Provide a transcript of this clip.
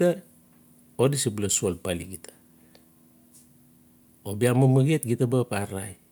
gita o di sebula sol papali gita. o bia manmaet xida ba xap ararai.